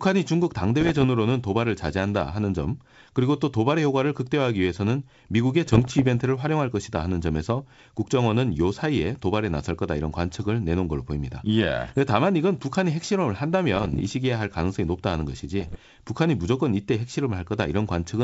북한이 중국 당대회 전으로는 도발을 자제한다 하는 점 그리고 또 도발의 효과를 극대화하기 위해서는 미국의 정치 이벤트를 활용할 것이다 하는 점에서 국정원은 요 사이에 도발에 나설 거다 이런 관측을 내놓은 걸로 보입니다. 예. 그 다만 이건 북한이 핵실험을 한다면 이 시기에 할 가능성이 높다 는 있다는 것이지 북한이 무조건 이때 핵실험을 할 거다 이런 관측은